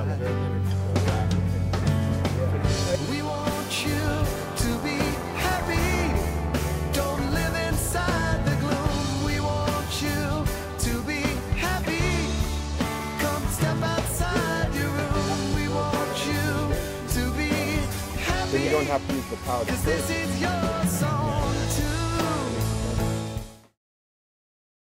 tried. We want you. have to use the power Cause this is your song